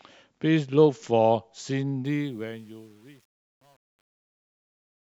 please look for Cyndi when you reach North Canal Road